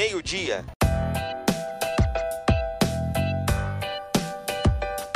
meio-dia.